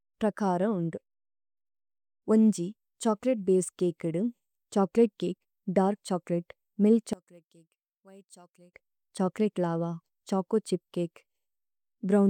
പ്രകാര ഉന്ദു। ഒന്ന്। Chocolate base കേകിദു chocolate cake, dark chocolate, milk chocolate cake, white chocolate, chocolate lava, choco chip cake, ബ്രോവ്നിഏ